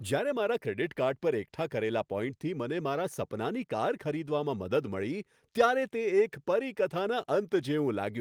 જ્યારે મારા credit card પર એકઠા કરેલા પોઈન્ટથી મને મારા સપનાની કાર ખરીદવામાં મદદ મળી ત્યારે તે એક પરીકથાના અંત જેવું લાગ્યું.